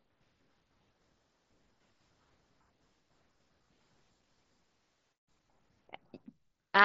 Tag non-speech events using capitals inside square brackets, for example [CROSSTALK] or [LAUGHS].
[LAUGHS]